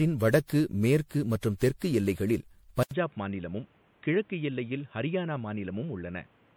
வடக்கு, மேற்கு மற்றும் தெற்கு எல்லைகளில் பஞ்சாப் மாநிலமும், கிழக்கு எல்லையில் ஹரியானா மாநிலமும் உள்ளன.